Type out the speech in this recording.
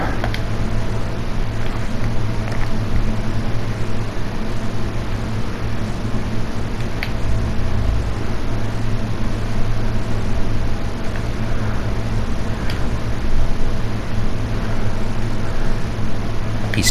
He's